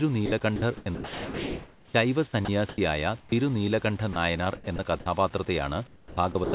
തിരുനീലകണ്ഠർ എന്ന സിനിമയിൽ ശൈവസന്യാസിയായ തിരുനീലകണ്ഠ നായനാർ എന്ന കഥാപാത്രത്തെയാണ് ഭാഗവതർ